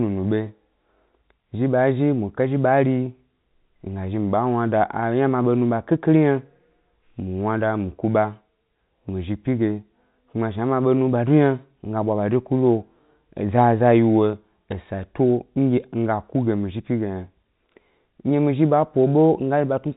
nunu ɓe yi, zhi ɓa zhi muke zhi ɓa ri, mi ga zhi mi ɓa wnada ayna ma ɓe nu ɓa khikhiri yna, mi wnada mi ku ɓa zhi pyi ge, kuma shnanɗye ma ɓe nu ɓa du yna mi ga ɓwa ɓa de ku lo, zaza yi wo esa yi to nɗye mi ga ku ge mi zhi ʻpyi ge yna, nɗye mi zhi ɓǎ po ʻɓe